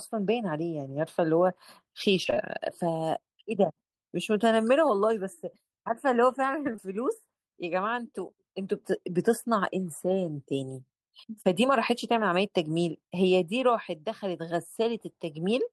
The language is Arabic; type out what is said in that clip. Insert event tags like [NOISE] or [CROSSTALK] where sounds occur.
اصلا باين عليه يعني عارفه اللي هو خيشه ف ايه ده مش متنمره والله بس عارفه اللي هو فعلا [LAUGHS] الفلوس يا جماعه انتوا انتوا بت... بتصنع انسان تاني فدي ما راحتش تعمل عمليه تجميل هي دي راحت دخلت غساله التجميل